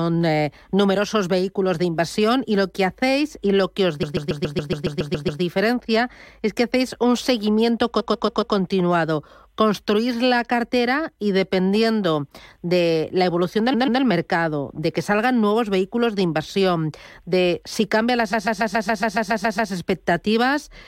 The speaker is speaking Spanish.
con eh, numerosos vehículos de inversión y lo que hacéis y lo que os diferencia es que hacéis un seguimiento continuado, construir la cartera y dependiendo de la evolución del mercado, de que salgan nuevos vehículos de inversión, de si cambian las expectativas